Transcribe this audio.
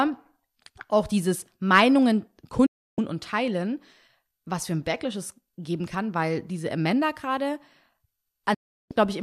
auch dieses Meinungen kundtun und teilen, was für ein Backlash es geben kann, weil diese Amanda gerade an glaube ich,